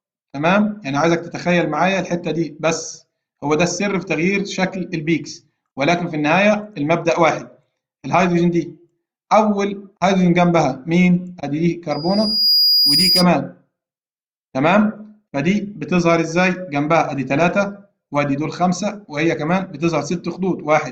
تمام يعني عايزك تتخيل معايا الحته دي بس هو ده السر في تغيير شكل البيكس ولكن في النهايه المبدا واحد الهيدروجين دي اول هيدروجين جنبها مين ادي دي كربونه ودي كمان تمام فدي بتظهر ازاي جنبها ادي 3 وادي دول 5 وهي كمان بتظهر 6 خطوط 1